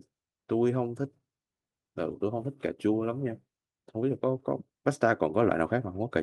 tôi không thích, ừ, tôi không thích cà chua lắm nha. Không biết là có, có pasta còn có loại nào khác mà không có cà